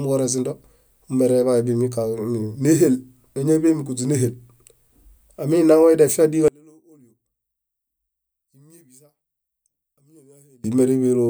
muġurezindo mereḃakalo mimi néhel añaeḃemukiśu néhel aminau defiadi káɭeloolio, ímieṗisa amileheli mereḃelo